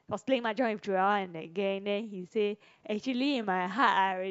was playing mahjong with Joel and the gang then he say actually in my heart I